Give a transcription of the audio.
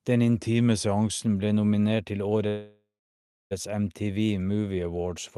Den intime seansen ble nominert til årets MTV Movie Awards